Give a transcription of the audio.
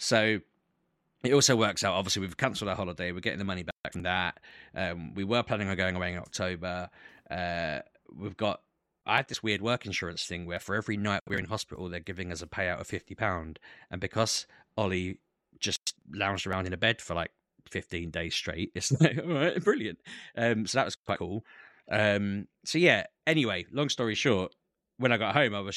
So it also works out. Obviously, we've cancelled our holiday. We're getting the money back from that. Um, we were planning on going away in October. Uh, we've got. I had this weird work insurance thing where for every night we're in hospital, they're giving us a payout of fifty pound. And because Ollie just lounged around in a bed for like fifteen days straight, it's like all right, brilliant. Um, so that was quite cool. Um, so yeah. Anyway, long story short, when I got home, I was